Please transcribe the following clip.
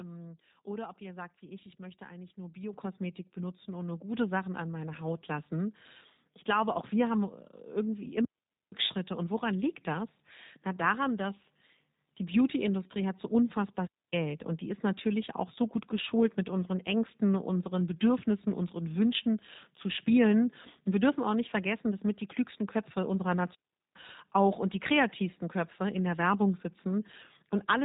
Ähm, oder ob ihr sagt, wie ich, ich möchte eigentlich nur Biokosmetik benutzen und nur gute Sachen an meine Haut lassen. Ich glaube, auch wir haben irgendwie immer Rückschritte. Und woran liegt das? Na, daran, dass die Beauty-Industrie hat so unfassbar Geld und die ist natürlich auch so gut geschult, mit unseren Ängsten, unseren Bedürfnissen, unseren Wünschen zu spielen. Und wir dürfen auch nicht vergessen, dass mit die klügsten Köpfe unserer Nation auch und die kreativsten Köpfe in der Werbung sitzen und alles